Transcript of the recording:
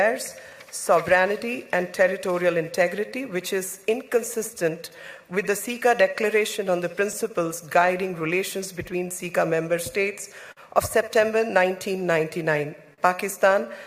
affairs sovereignty, and territorial integrity, which is inconsistent with the CICA Declaration on the Principles Guiding Relations Between CICA Member States of September 1999. Pakistan